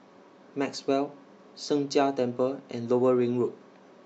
Maxwell Sheng Jia Temple and Lower Ring Road